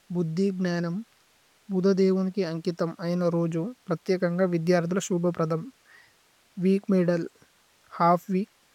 ബുദ്ധിക് നഏനമ് ബുദ്ധ ദേവുന്കി അന്കിഥമ് അഏ। ന രോജു പ്രഥികന്ഗ വിധ്യരദ്ല ശുഭ പ്രദമ്। Week middle half weak